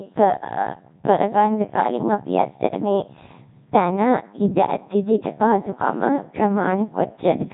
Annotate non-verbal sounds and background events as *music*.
ඒක *hesitation* කරගන්ඩ කලින් අපි ඇත්තටම ඒ තැන ඉඩ ඇතිද ඉඩ පහසුකම ප්‍රමාණෙ කොච්චරද